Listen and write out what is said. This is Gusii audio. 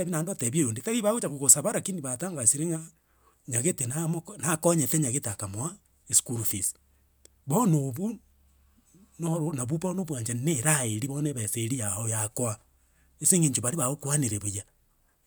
naende otebi oyonde, tari bagocha kogosaba rakini batangasire ng'a nyagete namo nakonyete nyagete akamoa, eschool fees. Bono obwo, noro nabu bono obwanchani na eraha eria bono ebesa eria yago yakoa, ase eng'encho baria bagokwanire buya,